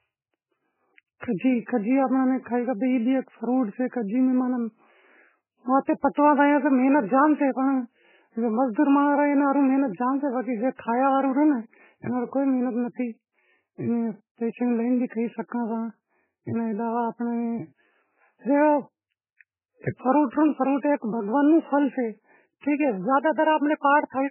روٹلے ماہ کھئی شگاں تا، شاگ بھی کری سگھاں تا، بیزی وات کہ آپنڑو پاکستان نو قومی پھل سے ناں پھل ای آنبڑی اے، ٹھیک اے، قومی پھل سے آنپڑو پاکستان نوں کیلو زے کیلو رو واحد او درخت سے